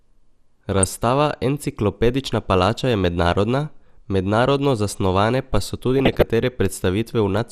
Razstava Enciklopedična palača je mednarodna, mednarodno zasnovane pa so tudi nekatere predstavitve v